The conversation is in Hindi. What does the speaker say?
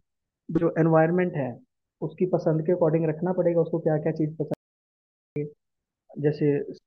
जो एनवायरनमेंट है उसकी पसंद के अकॉर्डिंग रखना पड़ेगा उसको क्या क्या चीज़ पसंद के जैसे